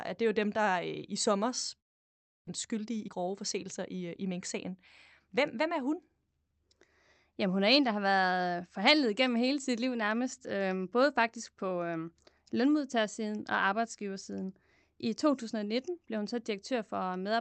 At det er jo dem, der øh, i sommer kendt skyldige i grove forseelser i, øh, i Mink-sagen. Hvem, hvem er hun? Jamen, hun er en, der har været forhandlet gennem hele sit liv nærmest, øh, både faktisk på øh, lønmodtagersiden og arbejdsgiversiden. Øh, i 2019 blev hun så direktør for